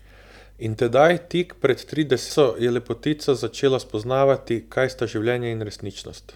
In tedaj, tik pred tridesetico, je lepotica začela spoznavati, kaj sta življenje in resničnost.